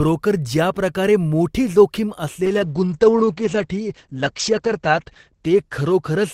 broker ज्या प्रकारे मोठी जोखीम असलेल्या गुंतवणुकीसाठी लक्ष्य करतात ते खरोखरच